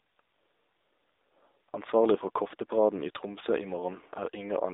Ansvarlig for kofteparaden i Tromsø i morgen er Inger Anne